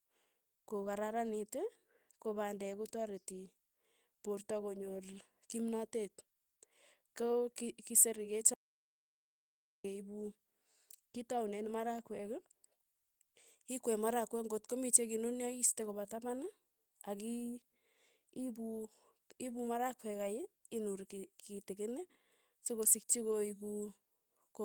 kokararanit ko pandek kotareti porto konyor kimnatet, ko ki- kiseri kechapei kipikeipu, ketaunen marakwek, ikwei marakwek ngot ko mii chekinun'yo iiste kopa tapan, aki iipu ipu marakwek kai, inur kit kitikin sikosikchi koeku